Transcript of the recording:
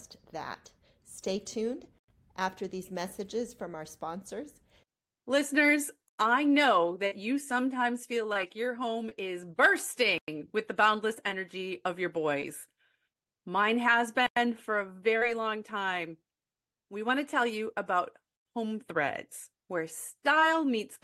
that. Stay tuned after these messages from our sponsors. Listeners, I know that you sometimes feel like your home is bursting with the boundless energy of your boys. Mine has been for a very long time. We want to tell you about Home Threads, where style meets